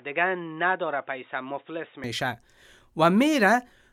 دیگه نداره پیسه مفلس میشه و میره